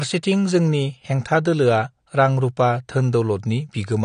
फार्सेथिं जोंनि हेंथा दोलोआ रां रूपा धोन दौलदनि बिगोमा